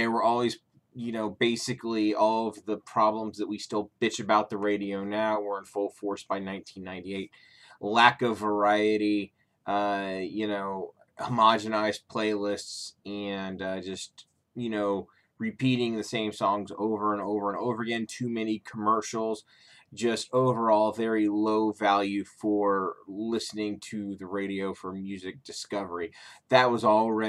there were always, you know, basically all of the problems that we still bitch about the radio now were in full force by 1998. Lack of variety, uh, you know, homogenized playlists and uh, just you know repeating the same songs over and over and over again too many commercials just overall very low value for listening to the radio for music discovery that was already